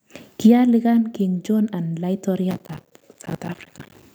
Kiialikan King Jong un Laitoriat ap South Afrika